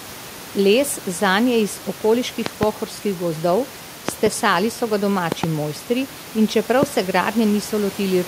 Les zanj je iz okoliških pohorskih gozdov, stesali so ga domači mojstri, in čeprav se gradnje niso lotili